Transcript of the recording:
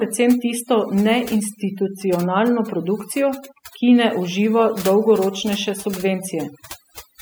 predvsem tisto neinstitucionalno produkcijo, ki ne uživa dolgoročnejše subvencije.